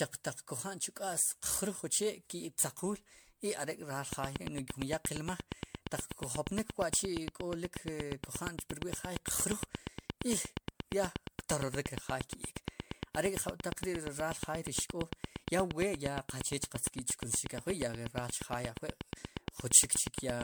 xaq taq kuja'n chu k'a's qruj wu chee ki'tzaquul i are' k'raal jaay ri kum ya qilmaj ataq ku jopnik wa'chi' k'olik ku jan pu rwi'jaay qruj i ya ktororik ri jaay are'jab'taq ri'ri raal jaay ri'ri xk'o ya wu we ya qachech qatz ki'chkunsxik ajwi' yach raal jaay alwi' juchik chik ya